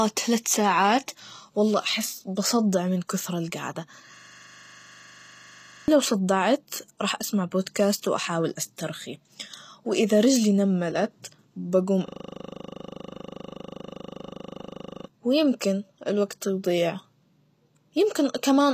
ثلاث ساعات والله أحس بصدع من كثر القعدة, ولو صدعت راح اسمع بودكاست وأحاول استرخي, وإذا رجلي نملت, بقوم ويمكن الوقت يضيع, يمكن أ- كمان